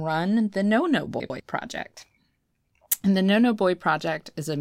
run the No No Boy project. And the No No Boy Project is a